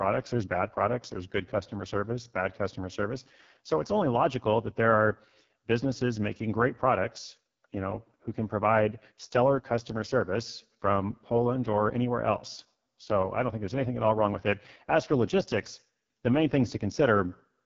products, there's bad products, there's good customer service, bad customer service. So it's only logical that there are businesses making great products, you know, who can provide stellar customer service from Poland or anywhere else. So I don't think there's anything at all wrong with it. As for logistics, the main things to consider